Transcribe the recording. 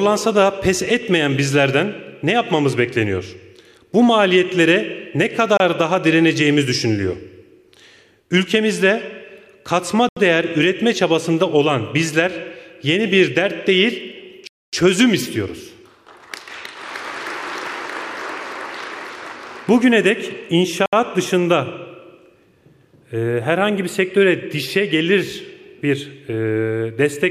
zorlansa da pes etmeyen bizlerden ne yapmamız bekleniyor? Bu maliyetlere ne kadar daha direneceğimiz düşünülüyor. Ülkemizde katma değer üretme çabasında olan bizler yeni bir dert değil çözüm istiyoruz. Bugüne dek inşaat dışında e, herhangi bir sektöre dişe gelir bir e, destek